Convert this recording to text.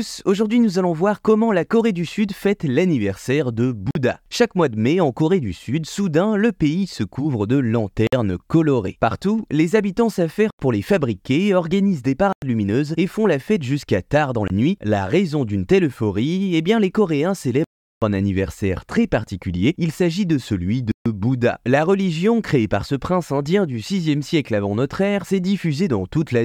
tous, aujourd'hui nous allons voir comment la Corée du Sud fête l'anniversaire de Bouddha. Chaque mois de mai en Corée du Sud, soudain le pays se couvre de lanternes colorées. Partout, les habitants s'affairent pour les fabriquer, organisent des parades lumineuses et font la fête jusqu'à tard dans la nuit. La raison d'une telle euphorie, eh bien les Coréens célèbrent un anniversaire très particulier, il s'agit de celui de Bouddha. La religion créée par ce prince indien du 6e siècle avant notre ère s'est diffusée dans toute